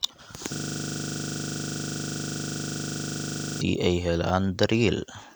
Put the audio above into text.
haddii ay helaan daryeel.